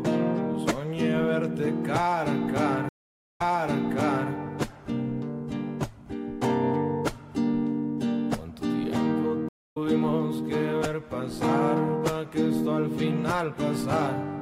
soñé verte cara Cuánto tiempo tuvimos que ver pasar para que esto al final pasara.